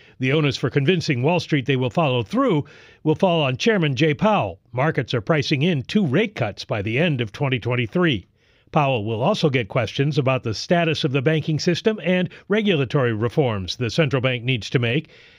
The onus for convincing Wall Street they will follow through will fall on Chairman Jay Powell. Markets are pricing in two rate cuts by the end of 2023. Powell will also get questions about the status of the banking system and regulatory reforms the central bank needs to make,